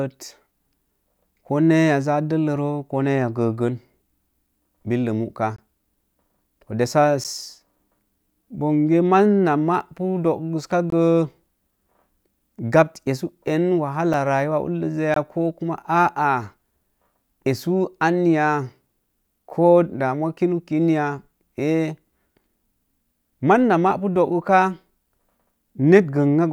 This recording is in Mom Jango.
ko neya ja dellə roo, ko neya gəgən. Billə muka dessas bonge maaz na maapu doguska gəə, gabs essu en wahala rayuwa ullə sə yaa ko kuma aa essu anya, ko damawa kinu kin ya? A maaza ma pu doo gus ka, net gbəngə